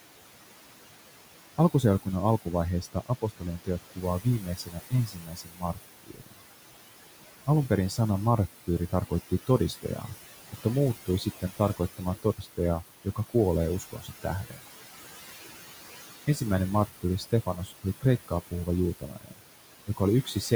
Alkuseurakunnan alkuvaiheesta apostolien teot kuvaa viimeisenä ensimmäisen marttyyrin. Alunperin sana marttyyri tarkoitti todistajaa, mutta muuttui sitten tarkoittamaan todistajaa, joka kuolee uskonsa tähden. Ensimmäinen marttyyri Stefanos oli kreikkaa puhuva juutalainen, joka oli yksi